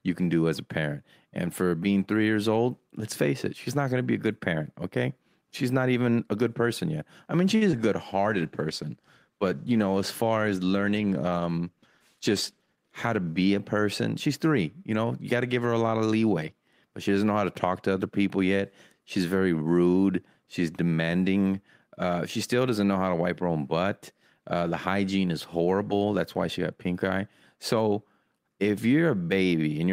you can do as a parent. And for being three years old, let's face it, she's not going to be a good parent. Okay, she's not even a good person yet. I mean, she's a good-hearted person, but you know, as far as learning, um, just how to be a person, she's three. You know, you got to give her a lot of leeway. But she doesn't know how to talk to other people yet. She's very rude She's demanding. Uh, she still doesn't know how to wipe her own butt. Uh, the hygiene is horrible. That's why she got pink eye. So, if you're a baby and